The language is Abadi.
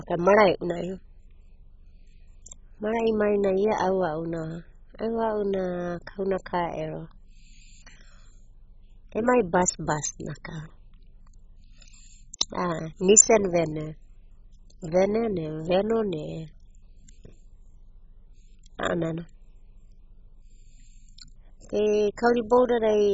Mara'iunai, mara'imainai ia aua'una, aua'una kauna ka ero. Emai bas bas na a'a nisen venen e venon ea, a'anana okei kauda boudadai